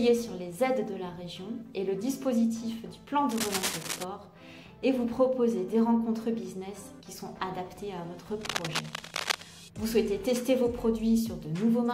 sur les aides de la région et le dispositif du plan de relance export et vous proposer des rencontres business qui sont adaptées à votre projet. Vous souhaitez tester vos produits sur de nouveaux